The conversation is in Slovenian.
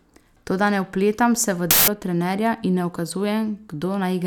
Toda ne vpletam se v delo trenerja in ne ukazujem, kdo naj